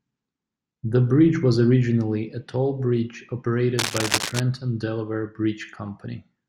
The bridge was originally a toll bridge operated by the Trenton Delaware Bridge Company.